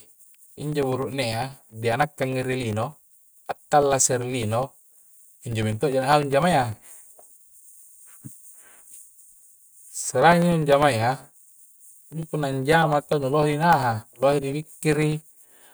injo buru'ne a dianakkangi rilino, atallasaki rilino injo min to'ji nahalu jamang yya salain injo jamang ya punna jamang to nu lohe nga'ha lohe dipikkiri